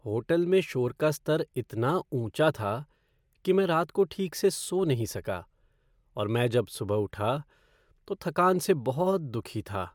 Hotel में शोर का स्तर इतना ऊंचा था कि मैं रात को ठीक से सो नहीं सका और मैं जब सुबह उठा तो थकान से बहुत दुखी था।